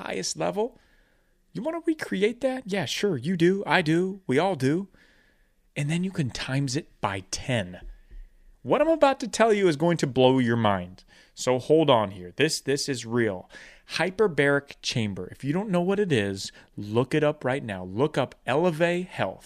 highest level. You want to recreate that? Yeah, sure. You do. I do. We all do. And then you can times it by 10. What I'm about to tell you is going to blow your mind. So hold on here. This this is real. Hyperbaric chamber. If you don't know what it is, look it up right now. Look up Eleve Health.